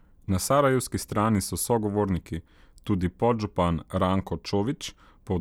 Na sarajevski strani so sogovorniki, tudi podžupan Ranko Čović,